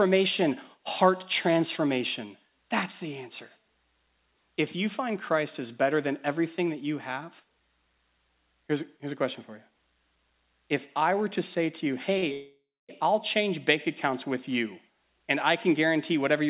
reformation, heart transformation. That's the answer. If you find Christ is better than everything that you have, here's, here's a question for you if I were to say to you, hey, I'll change bank accounts with you, and I can guarantee whatever your